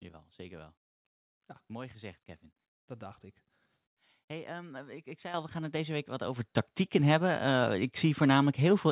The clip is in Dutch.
Jawel, zeker wel. Ja. Mooi gezegd, Kevin. Dat dacht ik. Hey, ehm, ik, ik zei al, we gaan het deze week wat over tactieken hebben. Eh, ik zie voornamelijk heel veel